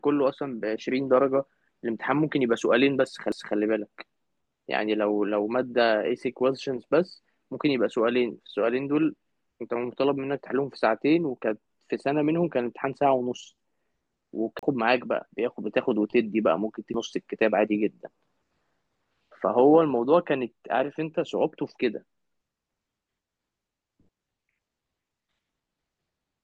كله أصلا بعشرين درجة الامتحان ممكن يبقى سؤالين بس خلي بالك يعني لو لو مادة AC questions بس ممكن يبقى سؤالين السؤالين دول انت مطالب منك تحلهم في ساعتين وكانت في سنة منهم كان الامتحان ساعة ونص وكان بياخد معاك بقى بياخد بتاخد وتدي بقى ممكن تكتب نص الكتاب عادي جدا فهو الموضوع كانت عارف انت صعوبته في كده